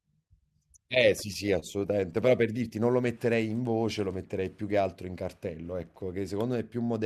eh sì, sì, assolutamente, però per dirti non lo metterei in voce, lo metterei più che altro in cartello, ecco, che secondo me è più